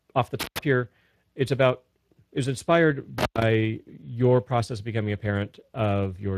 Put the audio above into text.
off the top here, it's about is inspired by your process of becoming a parent of your